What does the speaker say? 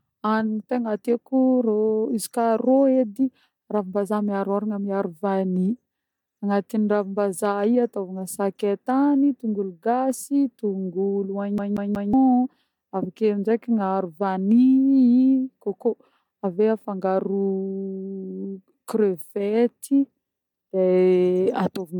Hanigny tegna tieko rô izy koà rô edy: ravimbazaha miaro ôragna miaro vanihy; agnaty ravimbazaha io atôvina saketany, tongolo gasy, tongolo oignon avy ake ndreky igny aharo vanihy coco avy eo afangaro crevette de atôvina